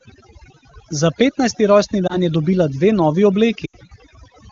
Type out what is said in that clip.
Za petnajsti rojstni dan je dobila dve novi obleki.